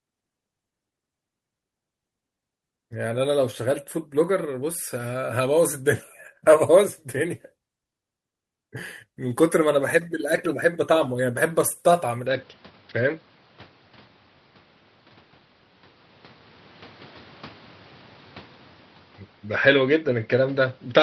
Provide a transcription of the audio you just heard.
يعني انا لو اشتغلت فود بلوجر بص ه- هبوظ الدنيا هبوظ الدنيا من كتر ما انا بحب الاكل وبحب طعمه يعني بحب استطعم الاكل فاهم ده حلو جدا الكلام ده بتعرف تع-